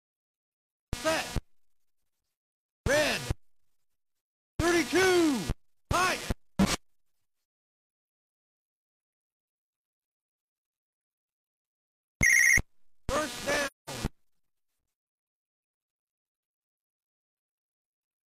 Set. Red. 32. Light.